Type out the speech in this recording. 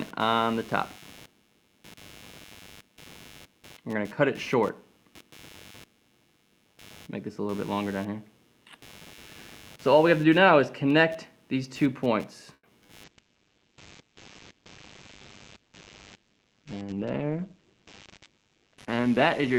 on the top. We're going to cut it short. Make this a little bit longer down here. So all we have to do now is connect these two points. And there. And that is your